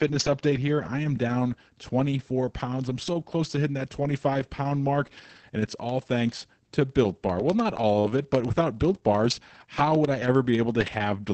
fitness update here. I am down 24 pounds. I'm so close to hitting that 25 pound mark, and it's all thanks to Built Bar. Well, not all of it, but without Built Bars, how would I ever be able to have